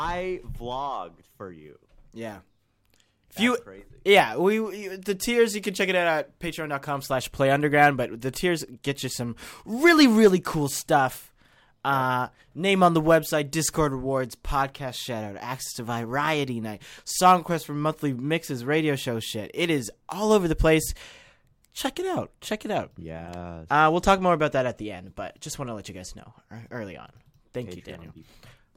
I vlogged for you. Yeah. If you, crazy. yeah, we, we, the tiers you can check it out at patreon.com slash play underground, but the tiers get you some really really cool stuff. Uh, name on the website, Discord rewards, podcast shout out, access to variety night, song quest for monthly mixes, radio show shit. It is all over the place. Check it out. Check it out. Yeah. Uh, we'll talk more about that at the end, but just want to let you guys know uh, early on. Thank Patreon you, Daniel. People.